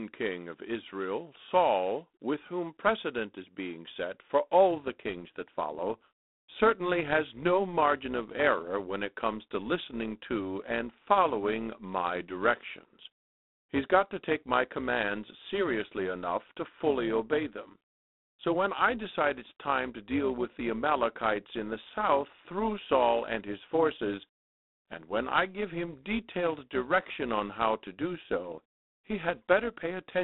king of Israel, Saul, with whom precedent is being set for all the kings that follow, certainly has no margin of error when it comes to listening to and following my directions. He's got to take my commands seriously enough to fully obey them. So when I decide it's time to deal with the Amalekites in the south through Saul and his forces, and when I give him detailed direction on how to do so, he had better pay